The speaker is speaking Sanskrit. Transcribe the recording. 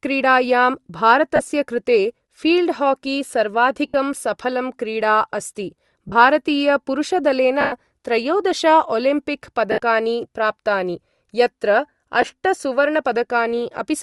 भारतस्य कृते फील्डहॉकी सर्वाधिकं सफलं क्रीडा अस्ति, भारतीयपुरुषदलेन त्रयोदश ओलम्पिकपदकानि प्राप्तानि, यत्र अष्टसुवर्णपदकानि अपि